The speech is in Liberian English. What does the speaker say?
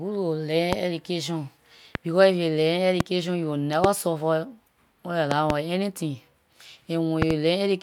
good to learn education, because if you learn education you will never suffer on the line of anything and when you learn